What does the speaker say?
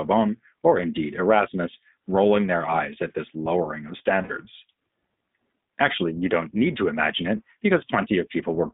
Sorbonne, or indeed Erasmus, rolling their eyes at this lowering of standards. Actually, you don't need to imagine it because plenty of people were